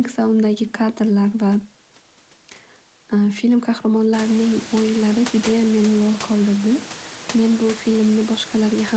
Ayniqsa undagi kadralar va film qahramonlarining o'yinlari judayam meni lol qoldirdi. Men bu filmni boshqalarga